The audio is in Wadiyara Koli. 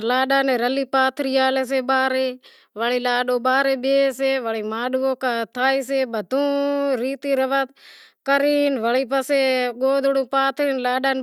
لاڈاں نی رلی پاتھرئ آلے سی باہری وڑی لاڈو باہرے بیسے، وڑی ماڈوو تھئسے وڑی بدہو ریتی رواز کری پسے